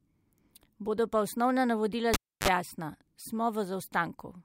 Bodo pa osnovna navodila jasna: "Smo v zaostanku.